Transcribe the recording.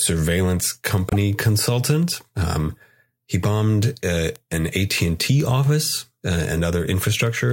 surveillance company consultant. Um, he bombed uh, an AT&T office uh, and other infrastructure